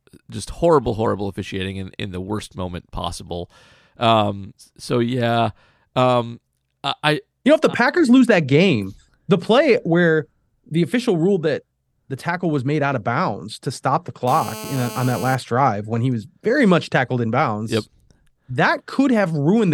just horrible, horrible officiating in, in the worst moment possible. Um, so yeah, um, I you know if the uh, Packers lose that game, the play where the official ruled that the tackle was made out of bounds to stop the clock in a, on that last drive when he was very much tackled in bounds. Yep. That could have ruined